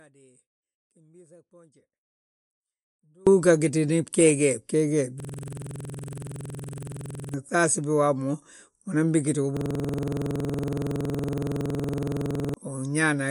uga gitini bgeege, bgeege, Binŧaasbi wammu, unan bi giti ubuni win ñaana